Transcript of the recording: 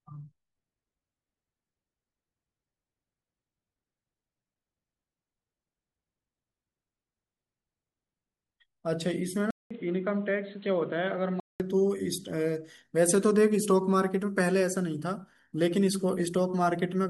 अच्छा इसमें ना देख इनकम टैक्स क्या होता है अगर मान ले तू इस अ, वैसे तो देख स्टॉक मार्केट में पहले ऐसा नहीं था लेकिन इसको स्टॉक मार्केट में